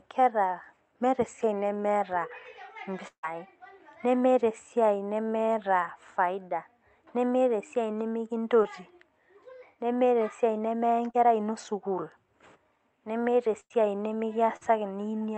eketa meeta esiai nemeeta impisai nemeta esiai nemeta faida, nemeeta esiai nikintoti nemetaa esiai nemeya enkerai ino sukuul nemeta esiai nimikiasaki enoshikata